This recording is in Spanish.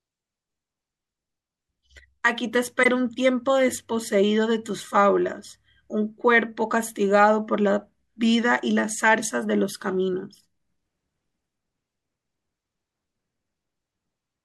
Aquí te espera un tiempo desposeído de tus fábulas, un cuerpo castigado por la vida y las zarzas de los caminos.